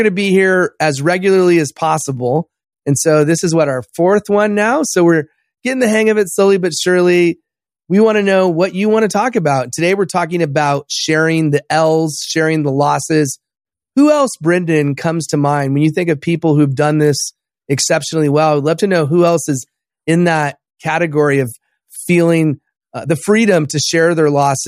going to be here as regularly as possible. And so this is what our fourth one now. So we're getting the hang of it slowly but surely. We want to know what you want to talk about. Today we're talking about sharing the L's, sharing the losses. Who else, Brenden, comes to mind when you think of people who've done this exceptionally well? I'd love to know who else is in that category of feeling uh, the freedom to share their losses